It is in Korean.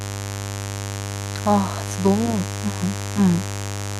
아, 진짜 너무. 응, 응,